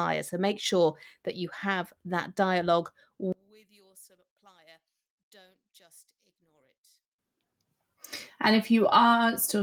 So make sure that you have that dialogue with your supplier. Don't just ignore it. And if you are still